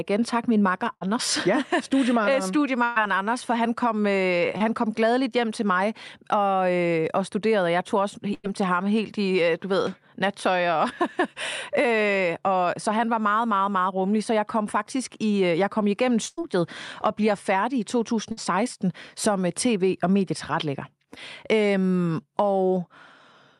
igen takke min makker Anders. Ja, studiemakkeren. studiemakkeren øh, Anders, for han kom, øh, han kom gladeligt hjem til mig og, øh, og studerede. Jeg tog også hjem til ham helt i, øh, du ved, nattøj. Og, øh, og, så han var meget, meget, meget rummelig. Så jeg kom faktisk i, øh, jeg kom igennem studiet og bliver færdig i 2016 som øh, tv- og medietilretlægger. Øhm, og